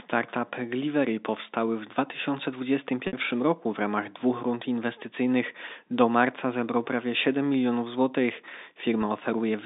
Startup Glivery powstały w 2021 roku w ramach dwóch rund inwestycyjnych. Do marca zebrał prawie 7 milionów złotych. Firma oferuje